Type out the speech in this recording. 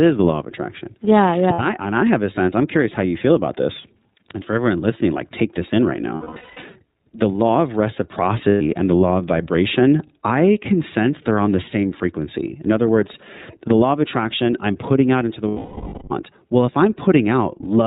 is the law of attraction. Yeah, yeah. And I, and I have a sense, I'm curious how you feel about this and for everyone listening, like take this in right now. The law of reciprocity and the law of vibration, I can sense they're on the same frequency. In other words, the law of attraction, I'm putting out into the want. Well, if I'm putting out